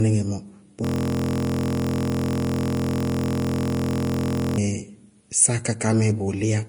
níŋɛ mɔ, bʋná sáa ká kaámɛɛ bʋʋ líyá